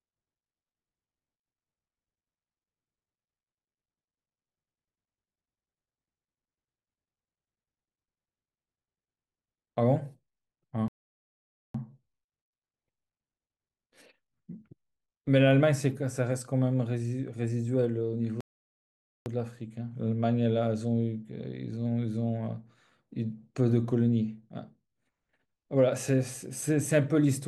Ah bon? Hein? Mais l'Allemagne, c'est, que- ça reste quand même rési- résiduel euh, au niveau de l'Afrique. hein. L'Allemagne, là, ils ont eu, euh, ils ont, ils ont euh, eu peu de colonies. hein. Voilà, c'est c'est- c'est un peu l'histoire.